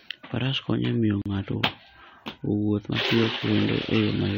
Faras konyo e miyo ng'ato owuoth mapiyo kendo e yo